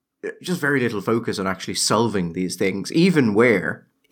just very little focus on actually solving these things, even where